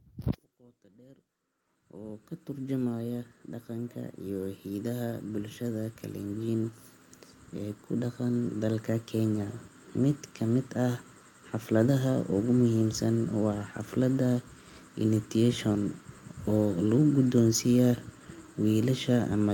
Kalenjin waa kuwo aad u qoto dheer oo ka tarjumaya dhaqanka iyo hidaha bulshada Kalenjin ee ku dhaqan dalka Kenya. Mid ka mid ah xafladaha ugu muhiimsan waa xafladda initiation oo lagu gudoonsiiyaa wiilasha ama